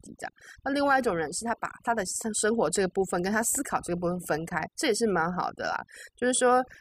己。这样。那另外一种人是他把他的生生活这个部分跟他思考这个部分分开，这也是蛮好的啦。就是说，